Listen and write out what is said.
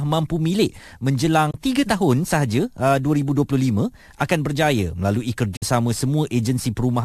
mampu milik menjelang 3 tahun sahaja 2025 uh, akan berjaya melalui kerjasama semua agensi perumahan